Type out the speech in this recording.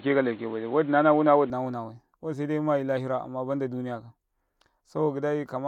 kalaukebai wa ɗ i nana wuna, wa ɗ ina wunabai wa ɗ i se ɗ ai mayi lahira amma ban ɗ a ɗ uniya kam' saboka gi ɗ ai kuma